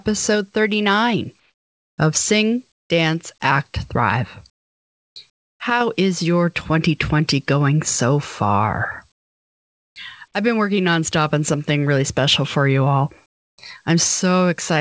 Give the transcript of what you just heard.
episode 39 of Sing, Dance, Act, Thrive. How is your 2020 going so far? I've been working nonstop on something really special for you all. I'm so